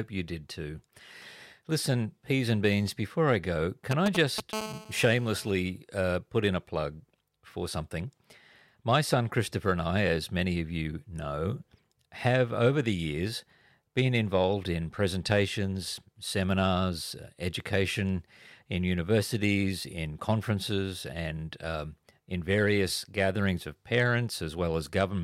you did too. Listen, peas and beans, before I go, can I just shamelessly uh, put in a plug for something? My son Christopher and I, as many of you know, have over the years been involved in presentations, seminars, uh, education in universities, in conferences, and um, in various gatherings of parents as well as government